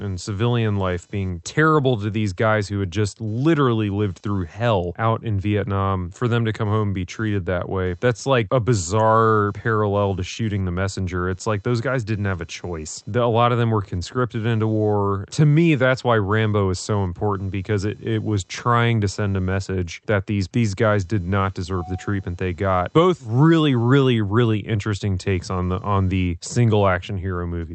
in civilian life, being terrible to these guys who had just literally lived through hell out in Vietnam. For them to come home and be treated that way, that's like a bizarre parallel to shooting the messenger. It's like those guys didn't have a choice. The, a lot of them were conscripted into war. To me, that's why Rambo is so important because it it was trying to send a message that these these guys did not deserve the treatment they got. Both really, really, really interesting takes on the on the single action action hero movie.